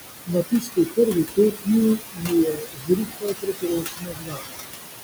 Na tisti prvi tekmi mi je zrihtal pretres možganov.